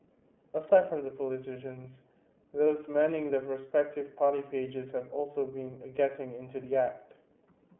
aside from the politicians those manning the respective party pages have also been a getting into the act